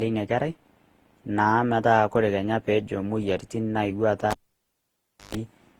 lina kera ,metaa tenaaketii kenya moyiaritin nayeuo tena